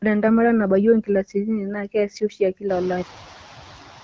Ore entemata nabayie oonkilasini isiet naa keesi oshi kila olari.